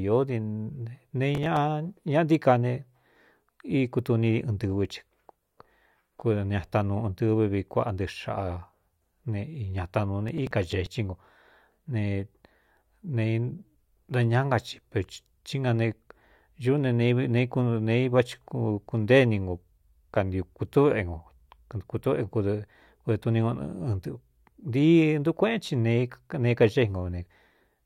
ī neñꞌñaꞌa ntií ka ne íkutuni i ɨn tɨ̄vɨ́ í kni atanuu ɨɨtɨ̄vɨ́ vi kuáꞌa ntɨꞌɨ xāꞌa ne ñataa nuu e i ka xexhí nko ne ne da ñaá nga xií auꞌú ne e neei váꞌci kuntée kutꞌe kude tuní nɨꞌɨ dii ntukueꞌen tin ene i kaxé inko ne